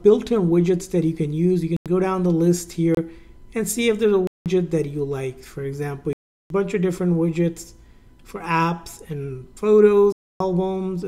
built-in widgets that you can use. You can go down the list here and see if there's a widget that you like. For example, you bunch of different widgets for apps and photos albums